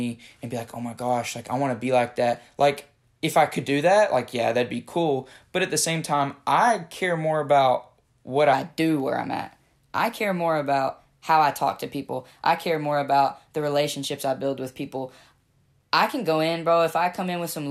me and be like, oh my gosh, like I want to be like that. Like, if I could do that, like, yeah, that'd be cool. But at the same time, I care more about what I do where I'm at. I care more about how I talk to people. I care more about the relationships I build with people. I can go in, bro, if I come in with some